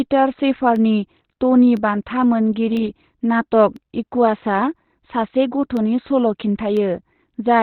पीटार शैफारनि ट'नी बान्था मोनगिरि नाटक, इकुवासआ, सासे गथ'नि सल' खिन्थायो, जाय